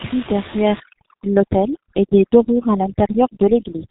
grilles derrière l'autel et des dorures à l'intérieur de l'église.